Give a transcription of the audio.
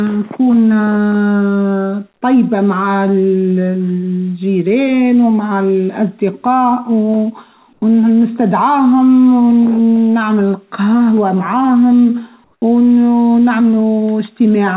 نكون طيبة مع الجيران ومع الأصدقاء ونستدعاهم ونعمل قهوة معاهم ونعملو اجتماعات